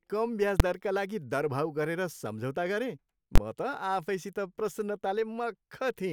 कम ब्याज दरका लागि दरभाउ गरेर सम्झौता गरेँ, म त आफैसित प्रसन्नताले मख्ख थिएँ।